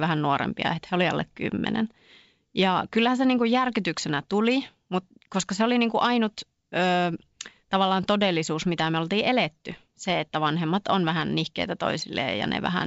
vähän nuorempia, että he oli alle 10. Ja kyllähän se niin kuin järkytyksenä tuli, mutta koska se oli niin kuin ainut ö, tavallaan todellisuus, mitä me oltiin eletty. Se, että vanhemmat on vähän nihkeitä toisilleen ja ne vähän